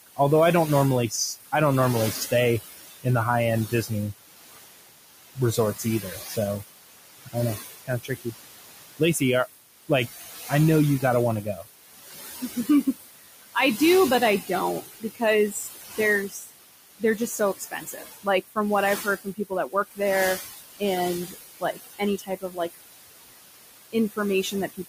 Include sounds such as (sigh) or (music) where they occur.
although i don't normally i don't normally stay in the high end disney resorts either so i don't know it's kind of tricky lacey are like i know you gotta want to go (laughs) i do but i don't because there's they're just so expensive. Like from what I've heard from people that work there and like any type of like information that people